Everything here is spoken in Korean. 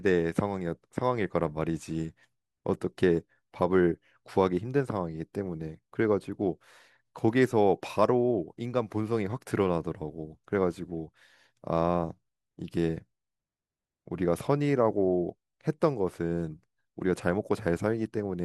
시대의 상황이 상황일 거란 말이지. 어떻게 밥을 구하기 힘든 상황이기 때문에 그래가지고 거기에서 바로 인간 본성이 확 드러나더라고. 그래가지고 아 이게 우리가 선이라고 했던 것은 우리가 잘 먹고 잘 살기 때문에